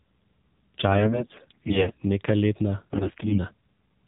Čajevec je nekajletna rastlina.